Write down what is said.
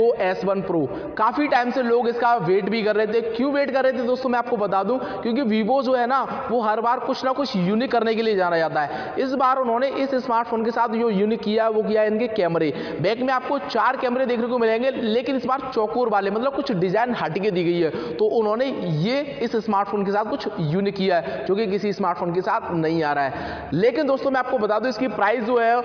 S one pro काफ़ी time से लोग इसका वेट भी कर रहे थे क्यों वेट कर रहे थे दोस्तों मैं आपको बता दूं क्योंकि वीवो जो है ना वो हर बार कुछ ना कुछ यूनिक करने के लिए जाना जाता है इस बार उन्होंने इस स्मार्टफोन के साथ जो यूनिक किया वो किया इनके कैमरे बैक में आपको चार कैमरे देखने को मिलेंगे लेकिन इस बार चौकोर वाले मतलब कुछ डिज़ाइन हट के दी गई है तो उन्होंने ये इस स्मार्टफोन के साथ कुछ यूनिक किया है जो कि किसी स्मार्टफोन के साथ नहीं आ रहा है लेकिन दोस्तों मैं आपको बता दूँ इसकी प्राइस जो है